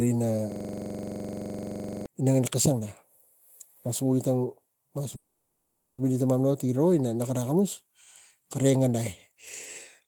ira ina ngen kisang e mik mas wogi neng tang ina mamana ot iro e na kara akamus kara e ngen ai